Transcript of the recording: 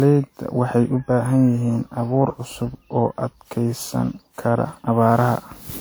waxay u baahan yihiin abuur cusub oo u adkeysan kara abaaraha.